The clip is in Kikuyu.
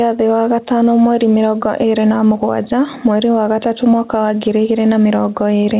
thii wagatano mweri mĩrongo ĩĩrĩ na mũgwanja, mweri wa gatatu mwaka wa ngiri igĩrĩ na mĩrongo ĩĩrĩ